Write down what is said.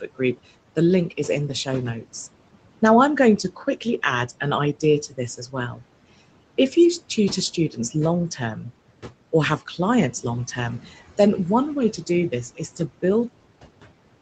group, the link is in the show notes. Now, I'm going to quickly add an idea to this as well. If you tutor students long term, or have clients long term, then one way to do this is to build